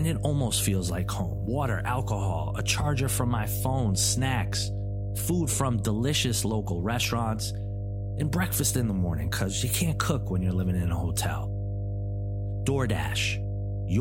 And it almost feels like home water, alcohol, a charger from my phone, snacks, food from delicious local restaurants, and breakfast in the morning because you can't cook when you're living in a hotel. DoorDash,